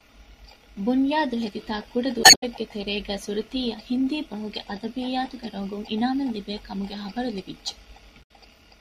ބުންޔާދު ހެދިތާ ކުޑަދުވަސްކޮޅެއްގެ ތެރޭގައި ސުރުތީއަށް ހިންދީ ބަހުގެ އަދަބިއްޔާތުގެ ރޮނގުން އިނާމެއް ލިބޭ ކަމުގެ ޚަބަރު ލިބިއްޖެ